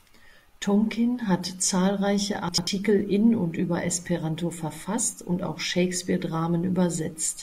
Tonkin hat zahlreiche Artikel in und über Esperanto verfasst und auch Shakespeare-Dramen übersetzt.